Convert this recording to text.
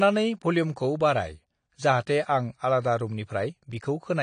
अन्नानै भल्युमखौ बाराय जाहाथे आं आलादा रुमनिफ्राय बिखौ